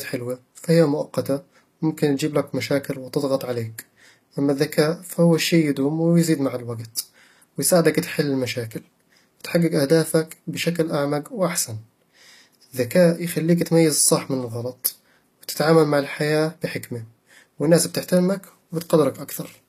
حلوة، فهي مؤقتة ويمكن تجيب لك مشاكل وتضغط عليك. أما الذكاء، فهو شي يدوم ويزيد مع الوقت، ويساعدك تحل المشاكل وتحقق أهدافك بشكل أعمق وأحسن الذكاء يخليك تميز الصح من الغلط وتتعامل مع الحياة بحكمة، والناس بتحترمك وبتقدرك أكثر